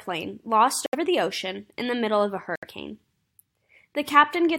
airplane lost over the ocean in the middle of a hurricane. The captain gets